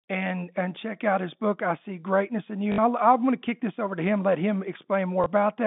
and and check out his book. I see greatness in you, I'll, I'm going to kick this over to him, let him explain more about